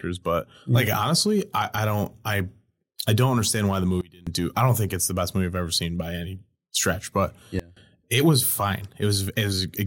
But yeah. like honestly, I, I don't I I don't understand why the movie didn't do. I don't think it's the best movie I've ever seen by any stretch. But yeah, it was fine. It was it was